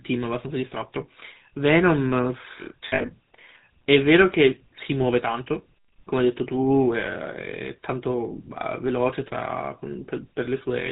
team è abbastanza distratto. Venom, pff, cioè, è vero che si muove tanto, come hai detto tu, eh, è tanto eh, veloce tra- per, per le sue